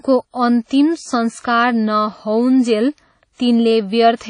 उनको अन्तिम संस्कार नहोउन्जेल तिनले व्यर्थै